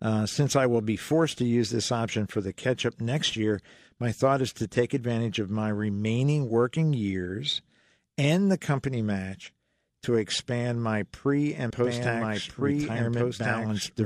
Uh, since I will be forced to use this option for the catch up next year, my thought is to take advantage of my remaining working years and the company match to expand my pre and post tax retirement balance